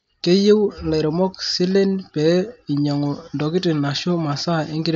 Keyieu ilairemok silen pee einyangu ntokitin ashu masaa